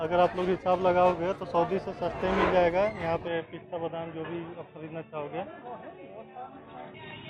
अगर आप लोग हिसाब लगाओगे तो सऊदी से सस्ते मिल जाएगा यहाँ पे पिस्ता बादाम जो भी आप खरीदना चाहोगे